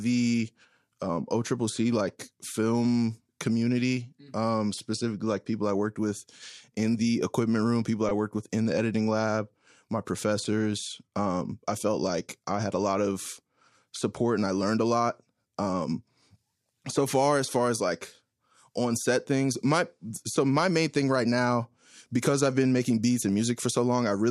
the um, C like film community, mm-hmm. um, specifically like people I worked with in the equipment room, people I worked with in the editing lab, my professors. Um, I felt like I had a lot of support and I learned a lot. Um, so far, as far as like on set things, my so my main thing right now, because I've been making beats and music for so long, I really